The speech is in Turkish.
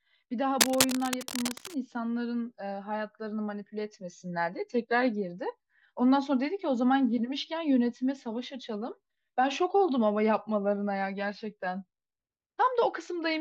bir daha bu oyunlar yapılmasın insanların e, hayatlarını manipüle etmesinler diye tekrar girdi. Ondan sonra dedi ki o zaman girmişken yönetime savaş açalım. Ben şok oldum ama yapmalarına ya gerçekten. Tam da o kısımdayım